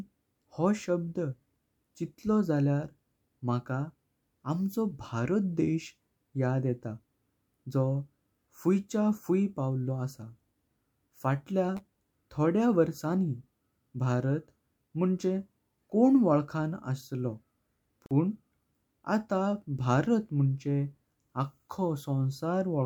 हो शब्द चित्तलो जाल्यार मका आमचो भारत देश आठवतात जो फुच्यां फुय पावलो आस। फाटल्या थोड्या वर्षानी भारत मोंचे कोण वोल्खणा आसलो पण आता भारत मोंचे आख्या संसार